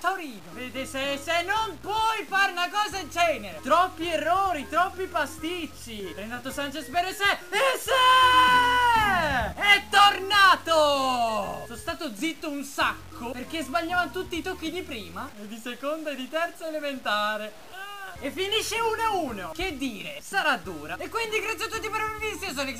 Torino! Vede se, se non puoi fare una cosa in genere! Troppi errori, troppi pasticci! Renato Sanchez Berese! E se! È tornato! Sono stato zitto un sacco perché sbagliavano tutti i tocchi di prima e di seconda e di terza elementare. Ah. E finisce 1-1 Che dire Sarà dura E quindi grazie a tutti per avermi visto Io sono